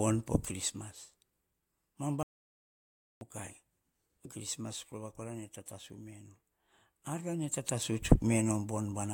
bon po krisma. Po ubam mukai. Krismas rova kora nene tatasu menu ar via, nene tatasu tsuk menu o bon